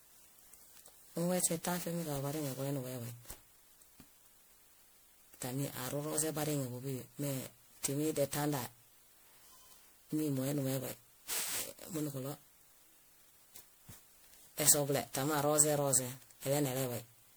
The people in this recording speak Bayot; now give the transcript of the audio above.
Muḃay eśe tã afiamikaɭo bariŋe bulaniḃueḃay. Tami aroroze bariŋeḃo bíḃi mee timi detandae múlu múlu malanemoeḃay. Munuġuɭo sil- esoḃule tami arozeeroze, alaneleḃay.